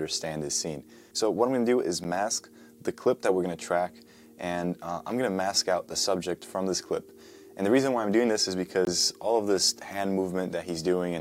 understand this scene. So what I'm gonna do is mask the clip that we're gonna track, and uh, I'm gonna mask out the subject from this clip. And the reason why I'm doing this is because all of this hand movement that he's doing and